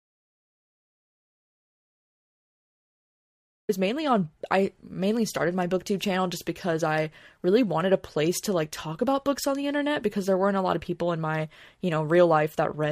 was mainly on I mainly started my BookTube channel just because I really wanted a place to like talk about books on the internet because there weren't a lot of people in my, you know, real life that read